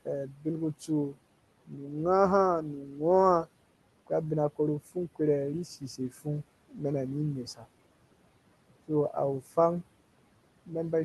bin kutsu nu ngha ha nu ngɔa kwei abinakɔ ru pfun kurhe ri sisei pfung mɛna ni mesa so, awu pfang mɛn mba